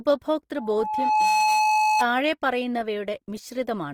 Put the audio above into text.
ഉപഭോക്തൃബോധ്യം എന്നത് താഴെ പറയുന്നവയുടെ മിശ്രിതമാണ്.